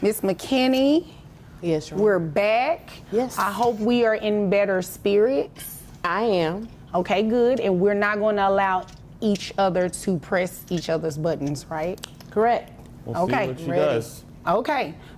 Miss McKinney, Yes, We're back. Yes. I hope we are in better spirits. I am. Okay, good. And we're not going to allow each other to press each other's buttons, right? Correct. We'll okay. Okay.